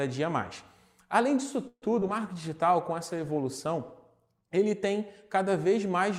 dia mais. Além disso tudo, o marketing digital, com essa evolução, ele tem cada vez mais